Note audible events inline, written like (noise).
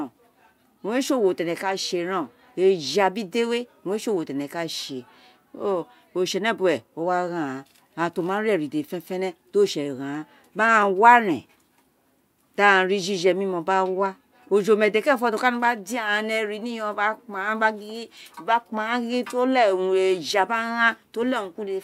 owun re sé owo ti ene dede ka ren, éja biri idé wé ohůn ré sé owo ti ene ka sé (hesitation) oritṣẹnẹbuwẹ o wa gho aghan, aghan ti o ma ré ẹri dede fenẹfẹnẹ di oritsẹ gho aghan di aghan wa rẹn da ghan ri jije biri mimọ ba wa ojomedé kerenfọ ti o ka dé ghan ni eri ni iyonghan gba kpa ghan gba kpa ghan gba gin di o leghe urun eja gba ghan ti o leghe urun ki urun dede